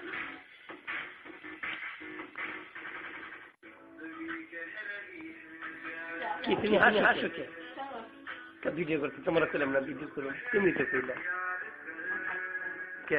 কি তুমি হাসো কে ভিডিও করতে তোমরা করলাম না ভিডিও করুন তুমি তো করলে কে